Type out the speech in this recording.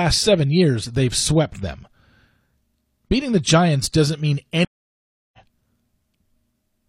last seven years, they've swept them. Beating the Giants doesn't mean